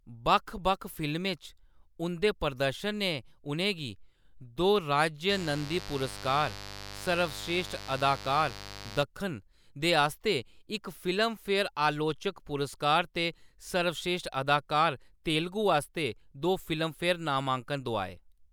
बक्ख-बक्ख फिल्में च उंʼदे प्रदर्शन ने उʼनें गी दो राज्य नंदी पुरस्कार, सर्वश्रेश्ठ अदाकार-दक्खन दे आस्तै इक फिल्मफेयर अलोचक पुरस्कार ते सर्वश्रेश्ठ अदाकार-तेलुगू आस्तै दो फिल्मफेयर नामांकन दुआए।